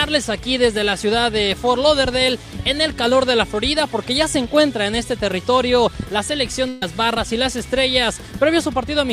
aquí desde la ciudad de Fort Lauderdale en el calor de la Florida porque ya se encuentra en este territorio la selección de las barras y las estrellas previo a su partido